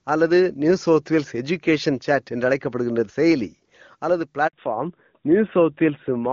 அல்லது New South Wales education chat என்று அழைக்கப்படுகின்ற செயலி அல்லது பிளாட்ஃபார்ம் நியூ சவுத் வேல்ஸ்